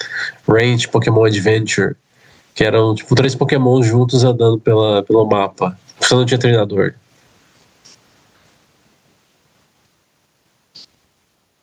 Ranch, Pokémon Adventure, que eram tipo três Pokémons juntos andando pela, pelo mapa. Você não tinha treinador.